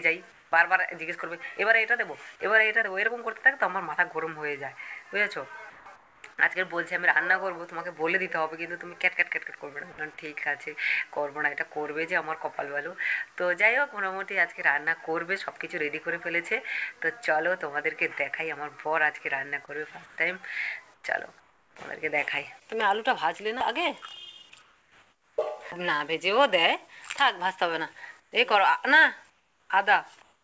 যাই বারবার জিজ্ঞেস করবে এবারে এটা দেবো এবারে এটা দেবো এরকম করতে থাকতো আমার মাথা গরম হয়ে যায় বুঝেছো আজকের বলছি আমি রান্না করবো তোমাকে বলে দিতে হবে কিন্তু তুমি ক্যাট ক্যাট ক্যাট ক্যাট করবে না বললাম ঠিক আছে করবো না এটা করবে যে আমার কপাল ভালো তো যাই হোক মোটামুটি আজকে রান্না করবে সব কিছু রেডি করে ফেলেছে তো চলো তোমাদেরকে দেখাই আমার বর আজকে রান্না করবে ফার্স্ট টাইম চলো তোমাদেরকে দেখাই তুমি আলুটা ভাজলে না আগে না ভেজেও দেয় থাক ভাজতে হবে না এ করো না আদা